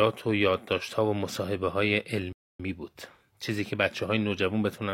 و یادداشت ها و مصاحبه های علمی بود چیزی که بچه های نوجوان بتونن